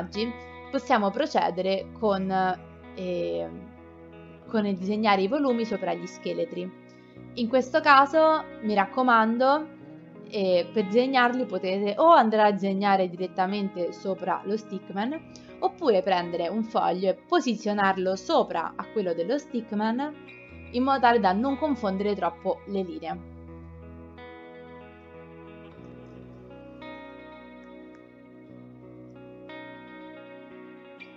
possiamo procedere con eh, ehm, con il disegnare i volumi sopra gli scheletri. In questo caso, mi raccomando, eh, per disegnarli potete o andare a disegnare direttamente sopra lo stickman oppure prendere un foglio e posizionarlo sopra a quello dello stickman in modo tale da non confondere troppo le linee.